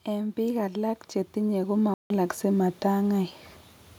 En Biik alak chetinye ko mawalaskei matangaik